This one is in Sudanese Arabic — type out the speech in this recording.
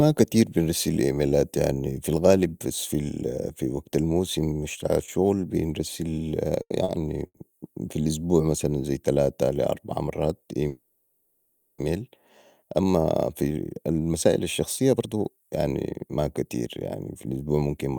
كتير برسل ايميلات يعني في الغالب في وكت الموسم بتاع الشغل برنسل يعني في الأسبوع مثلا زي تلاته لي اربعه أميل اما في المسال الشخصيه برضو ماكتبر يعني في الأسبوع ممكن